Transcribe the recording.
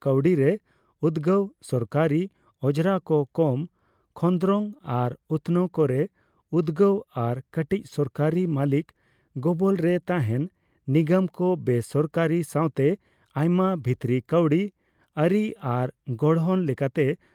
ᱠᱟᱹᱣᱰᱤ ᱨᱮ ᱩᱫᱜᱟᱹᱣ, ᱥᱚᱨᱠᱟᱨᱤ ᱚᱡᱨᱟ ᱠᱚ ᱠᱚᱢ, ᱠᱷᱚᱱᱫᱨᱚᱝ ᱟᱨ ᱩᱛᱱᱟᱹᱣ ᱠᱚ ᱨᱮ ᱩᱫᱜᱟᱹᱣ ᱟᱨ ᱠᱟᱹᱴᱤᱡ ᱥᱚᱨᱠᱟᱨᱤ ᱢᱟᱹᱞᱤᱠ ᱜᱚᱵᱚᱞ ᱨᱮ ᱛᱟᱸᱦᱮᱱ ᱱᱤᱜᱚᱢ ᱠᱚ ᱵᱮᱥᱚᱨᱠᱟᱨᱤᱭ ᱥᱟᱣᱛᱮ ᱟᱭᱢᱟ ᱵᱷᱤᱛᱨᱤ ᱠᱟᱹᱣᱰᱤ ᱟᱹᱨᱤ ᱟᱨ ᱜᱚᱲᱦᱚᱱ ᱞᱮᱠᱟᱛᱮ